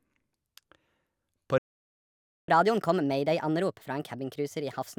På radioen kom mayday-anrop fra en cabincruiser i